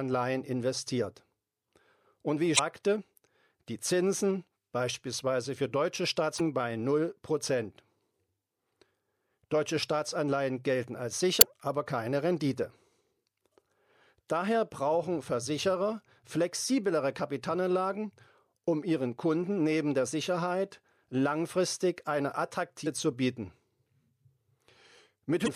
investiert. Und wie ich sagte, die Zinsen, beispielsweise für deutsche Staatsanleihen, bei 0%. Deutsche Staatsanleihen gelten als sicher, aber keine Rendite. Daher brauchen Versicherer flexiblere Kapitalanlagen um ihren Kunden neben der Sicherheit langfristig eine attraktive zu bieten. Mit